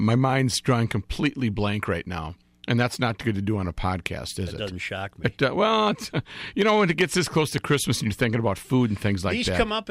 my mind's drawing completely blank right now. And that's not good to do on a podcast, is it? it? Doesn't shock me. It, uh, well, you know, when it gets this close to Christmas and you're thinking about food and things like These that. These come up